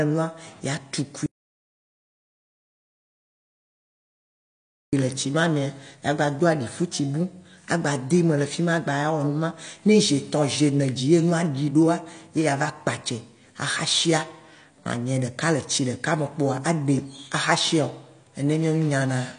enua, ya tugui le tsi ma mea, ya gba do aɖifutsi bu, agba de me le fima agba wɔ numa. Ne zi etɔ̃, zi ene dzie enua ɖi ɖoa, ye ava kpatchaɛ aha shia. Manyaɛ ɖeka le tsi ɖeka me kpoa aha shia o. Nene ye mìɔ mì nyana